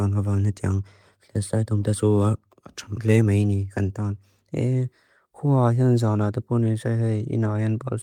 haváni tiyáng. Flés laitúm tasú átúng léi meini kan tán. Hei hú áján zána tepúniin séi hei in áján baustí